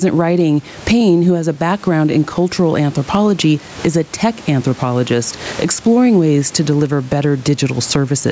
isn't writing, Payne, who has a background in cultural anthropology, is a tech anthropologist, exploring ways to deliver better digital services.